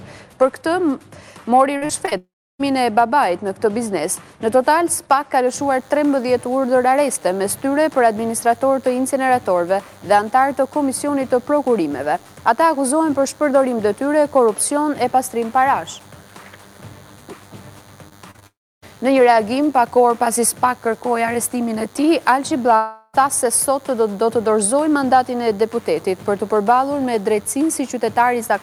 Për këtë, mori rëshfet punësimin e babajt në këtë biznes. Në total, Spak ka rëshuar 13 urdër areste me styre për administrator të inceneratorve dhe antar të komisionit të prokurimeve. Ata akuzohen për shpërdorim dhe tyre korupcion e pastrim parash. Në një reagim, pakor pasis pak kërkoj arestimin e ti, Alqi Blako thasë se sot do të dorzoj mandatin e deputetit për të përbalur me drejtsin si qytetari zakonshëm.